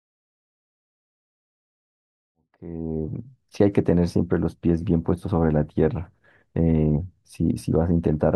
como que como que sí hay que tener siempre los pies bien puestos sobre la tierra. Eh, si, si vas a intentar